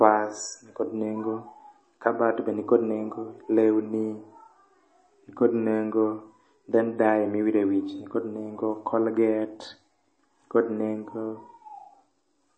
pas nikod nengo, kabat be nikod nengo, lewni nikod nengo then dye miwiro e wich be nikod nengo, colgate nikod nengo.